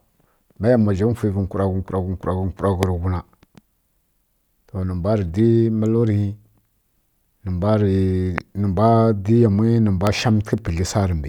ma yamwa zha mfwivǝ nkwǝragu nkwǝragu nkwǝragu nkwǝragu na to nǝ mbwa rǝ di yamwi nǝ mbwa shamu ntǝghǝ pǝgli sarǝ mbi